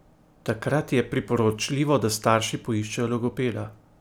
Takrat je priporočljivo, da starši poiščejo logopeda.